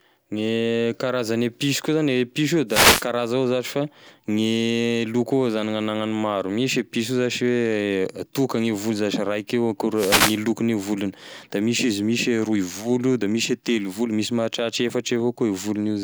Gne karazane piso koa zany, e piso io da raiky karaza avao zany fa gne loko io zany gn'anagnany maro, misy e piso io zash hoe tokany e volo zsh raiky avao gne kole- gne lokogne volony da misy izy misy e roy volo, da misy e telovolo da misy mahatratry efatry avao koa e volony io